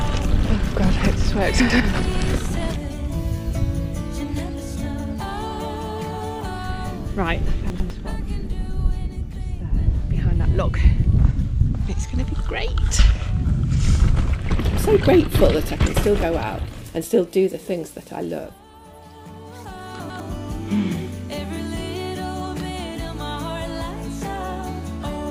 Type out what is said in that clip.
God, I hope this right, I found this one. Uh, behind that log. It's going to be great. I'm so grateful that I can still go out and still do the things that I love.